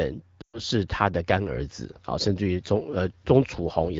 等。是他的干儿子好，甚至于钟呃钟楚红也